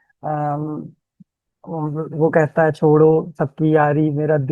अम, वो कहता है छोड़ो सबकी यारी मेरा